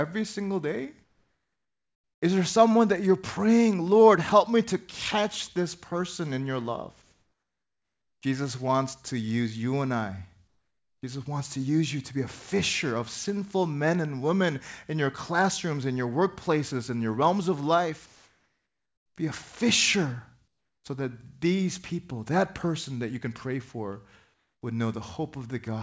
every single day? Is there someone that you're praying, Lord, help me to catch this person in your love? Jesus wants to use you and I. Jesus wants to use you to be a fisher of sinful men and women in your classrooms, in your workplaces, in your realms of life. Be a fisher so that these people, that person that you can pray for, would know the hope of the